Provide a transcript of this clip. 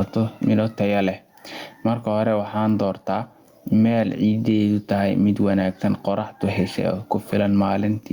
saarto miro tayo leh. Marka hore, waxaan doortaa meel ciiddeedu tahay mid wanaagsan, qorraxda hesha oo ku filan maalintii